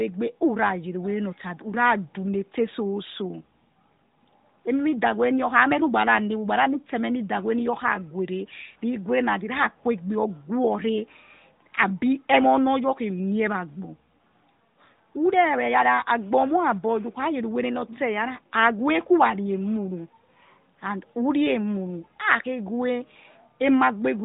egbe who ra ye re uwere notse and who ra̱ dunetse so̱ so̱ e̱mi da̱ weh who kha your meh rugbara ni ugbara ni tsemeh ni da weh ni your kha guere ri guere na and he̱ ra que egbe or guore abi emo nor your oya khei mie vha gbor who re we he he yara agbor or muagboyor wha̱ kha yere whowere notse eyara ha̱ weh khi urare emuru and who̱ re̱ emu̱ ru̱ ha khe̱ weh emi agbor